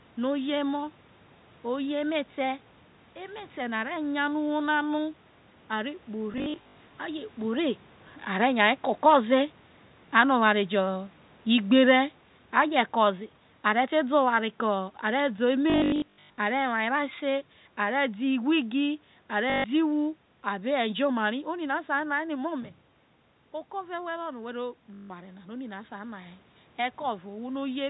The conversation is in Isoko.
oye emete emete na a re nya no̱ uwuo na no ave kpoko ave nya ko okoze a ve de emeri a re wa erace a re de iwigi a re de̱ ewu a be enjoy omari oni na sia na no mome oko ve we ro no wo ro de eware nana oni na sai na ha ko ohwo no o ye